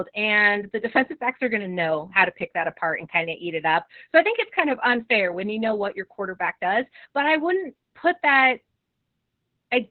And the defensive backs are going to know how to pick that apart and kind of eat it up. So I think it's kind of unfair when you know what your quarterback does, but I wouldn't put that